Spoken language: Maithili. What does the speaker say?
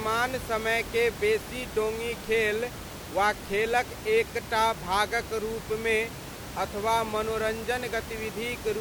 समयके बेसी डोङी खेल वा खेलक एक टा भागक रूपमे अथवा मनोरञ्जन गतिविधिक